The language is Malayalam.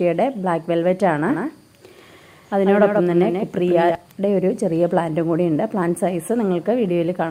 ബ്ലാക്ക് വെൽവെറ്റ് ആണ് അതിനോടൊപ്പം തന്നെ കുപ്രിയ ഇവിടെ ഒരു ചെറിയ പ്ലാന്റും കൂടി ഉണ്ട് പ്ലാന്റ് സൈസ് നിങ്ങൾക്ക് വീഡിയോയിൽ